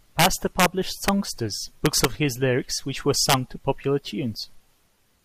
Pastor published "songsters", books of his lyrics which were sung to popular tunes.